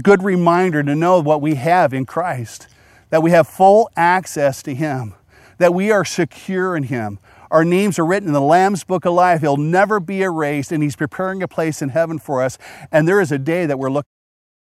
good reminder to know what we have in Christ, that we have full access to Him, that we are secure in Him. Our names are written in the Lamb's Book of Life. He'll never be erased, and He's preparing a place in heaven for us. And there is a day that we're looking forward to